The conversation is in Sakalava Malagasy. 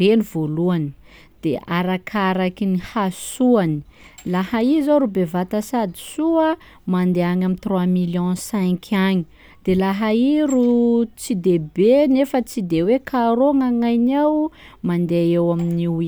voalohany, de arakaraky ny hasoany, laha iha zao roy bevata sady soa, mandeha agny amin'ny trois millions cinq agny, de laha iha ro tsy de be nefa tsy de hoe carreaux magnaigny ao, mandeha eo aminy huit